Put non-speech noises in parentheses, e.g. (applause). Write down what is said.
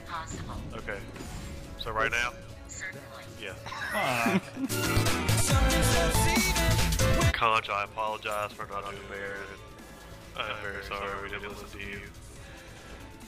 impossible. Okay. So right now? Certainly. Yeah. (laughs) much I apologize for not doing Baron. I'm very sorry we didn't listen to you.